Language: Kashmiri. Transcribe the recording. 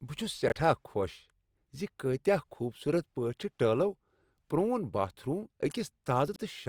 بہٕ چھس سیٹھاہ خوش ز کٲتِیاہ خوبصورت پٲٹھۍ چھ ٹٲلَو پروون باتھ روم ٲکس تازہ تہٕ